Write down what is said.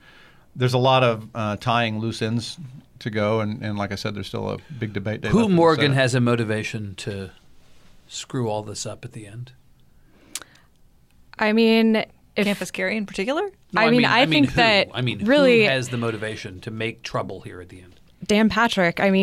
There's a lot of uh, tying loose ends to go, and, and like I said, there's still a big debate. Who Morgan has a motivation to screw all this up at the end? I mean, if, campus carry in particular. No, I, mean, mean, I, I mean, think who? that I mean, really has the motivation to make trouble here at the end. Dan Patrick. I